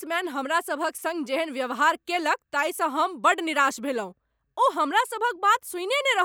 हमरा सभक सङ्ग जेहन व्यवहार कयलक ताहिसँ हमरा बड्ड निराश भेलहुँ , ओ हमरा सभक बात सुनिए नहि